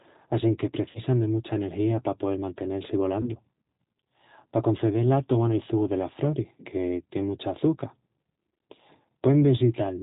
assinque precisan de mucha energía pa poel mantenel-si volandu. Pa concedé-la toman el çugu delas froris, que tien mucha açuca. Puein vesital